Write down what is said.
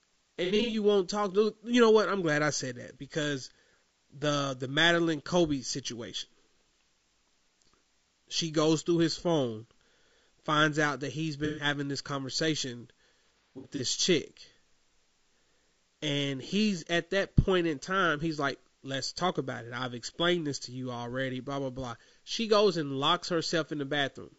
and then you won't talk. To, you know what? I'm glad I said that because the the Madlyn Kobe situation. She goes through his phone, finds out that he's been having this conversation with this chick. And he's at that point in time, he's like, let's talk about it. I've explained this to you already, blah, blah, blah. She goes and locks herself in the bathroom,